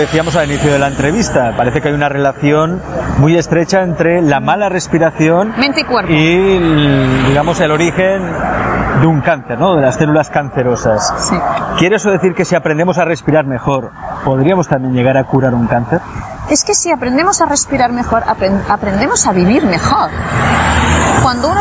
decíamos al inicio de la entrevista, parece que hay una relación muy estrecha entre la mala respiración Mente y, cuerpo. y digamos el origen de un cáncer, ¿no? De las células cancerosas. ¿Quiere eso decir que si aprendemos a respirar mejor, podríamos también llegar a curar un cáncer? Es que si aprendemos a respirar mejor, aprendemos a vivir mejor. Cuando uno